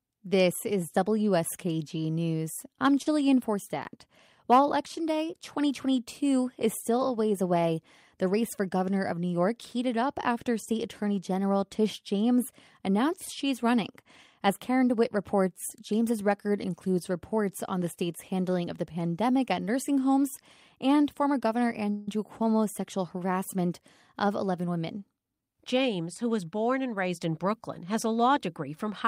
This is WSKG News. I'm Jillian Forstadt. While Election Day 2022 is still a ways away, the race for governor of New York heated up after State Attorney General Tish James announced she's running. As Karen DeWitt reports, James's record includes reports on the state's handling of the pandemic at nursing homes and former Governor Andrew Cuomo's sexual harassment of 11 women. James, who was born and raised in Brooklyn, has a law degree from